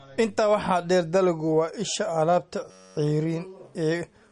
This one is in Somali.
Intaa waxaa dheer, dalaggu waa isha alaabta ceeriin ee